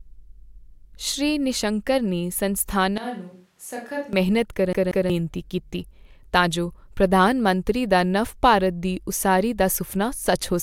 ਸ਼੍ਰੀ ਨਿਸ਼ੰਕ ਨੇ ਸੰਸਥਾਨਾਂ ਨੂੰ ਸਖ਼ਤ ਮਿਹਨਤ ਕਰਨ ਬੇਨਤੀ ਕੀਤੀ, ਤਾਂ ਜੋ ਪ੍ਰਧਾਨ ਮੰਤਰੀ ਦਾ ਨਵ ਭਾਰਤ ਦੀ ਉਸਾਰੀ ਦਾ ਸੁਫਨਾ ਸੱਚ ਹੋ